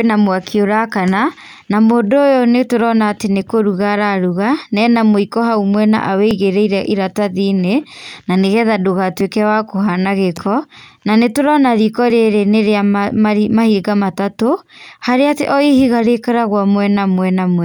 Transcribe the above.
na mwaki ũrakana, na mũndũ ũyũ nĩtũrona atĩ nĩkũruga araruga, na ena mũiko hau mwena awũigĩrĩire iratathi-inĩ, nanĩgetha ndũgatuĩke wa kũhana gĩko, nanĩtũrona riko rĩrĩ nĩrĩa ma mari mahiga matatũ, harĩa atĩ o ihiga rĩkoragwo mwena mwena